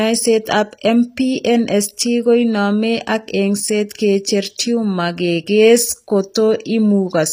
Kanyoiseet ab MPNST koinome ak eng'seet kicher tumor kikees kotoimukaksee